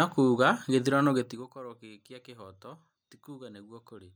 kuuga gĩthurano gĩtigũkorwo gĩ kĩa kĩhooto ti kuuga nĩguo kũrĩ.